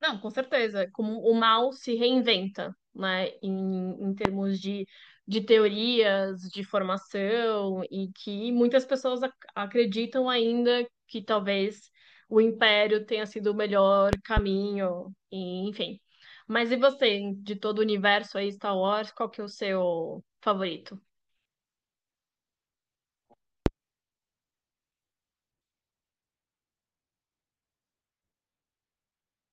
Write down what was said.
Não, com certeza. é Como o mal se reinventa, né? Em, em termos de, de teorias, de formação, e que muitas pessoas ac- acreditam ainda que talvez o império tenha sido o melhor caminho, e, enfim. Mas e você, de todo o universo aí, Star Wars, qual que é o seu favorito?